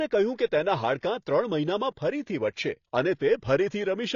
કહ્યું કે તેનાં હાડકાં ત્રણ મહિનામાં ફરીથી વધશે અને તે ફરીથી રમી